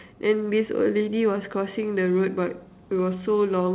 then this old lady was crossing the road but it was so long